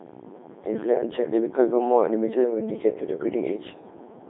and if left unchecked they become even more unmanageable when they get to their breeding age